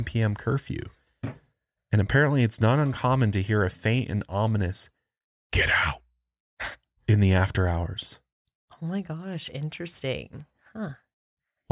p.m. curfew. And apparently, it's not uncommon to hear a faint and ominous, get out, in the after hours. Oh my gosh, interesting. Huh.